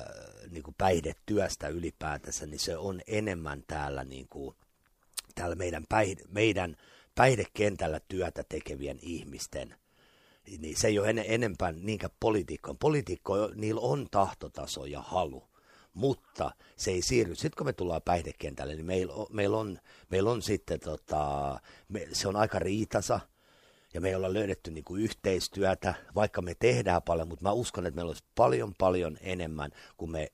niin kuin päihdetyöstä ylipäätänsä, niin se on enemmän täällä, niin kuin, täällä meidän, päihde, meidän päihdekentällä työtä tekevien ihmisten – niin se ei ole en, enempää niinkään poliitikkoon. Poliitikko, niillä on tahtotaso ja halu, mutta se ei siirry. Sitten kun me tullaan päihdekentälle, niin meillä on, meillä on, meillä on sitten, tota, me, se on aika riitasa, ja me ei olla löydetty niin kuin yhteistyötä, vaikka me tehdään paljon, mutta mä uskon, että meillä olisi paljon paljon enemmän, kun me